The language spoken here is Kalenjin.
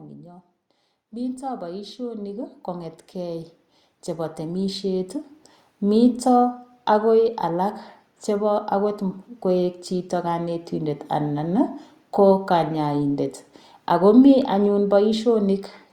nyoo mito boishonik kong'ei chebo temishet mito akoi alak chebo akot koek chito kanetindet anan ko kanyaidet akomi anyun boishonik